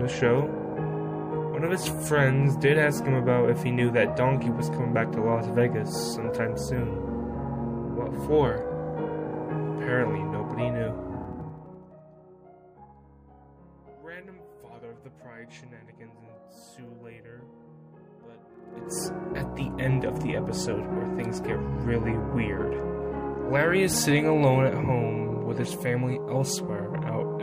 the show. One of his friends did ask him about if he knew that Donkey was coming back to Las Vegas sometime soon. What for? Apparently, nobody knew random Father of the Pride shenanigans ensue later, but it's at the end of the episode where things get really weird. Larry is sitting alone at home with his family elsewhere out